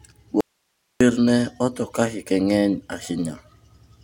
ker ne otho ka hike ng'eny ahinya.